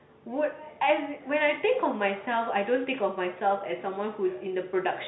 would as in when I think of myself I don't think of myself as someone who is in the production